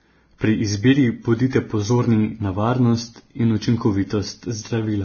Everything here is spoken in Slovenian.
Pri izbiri bodite pozorni na varnost in učinkovitost zdravila.